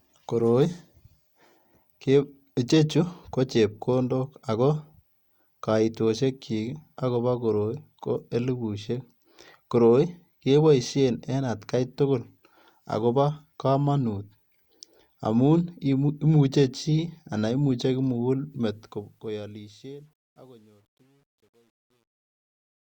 Koroi, ichechuu ko chepkondok ako koitoshe chik ak kobo koroi ko elibushek, koroi keboishen en atgai tukul akobo komonut amun imuche chii anan imuche kimukulmet koolishen ak konyor tukuk cheboishen